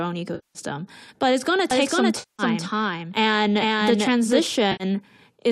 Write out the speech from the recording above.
own ecosystem. But it's going to take some time. And the transition is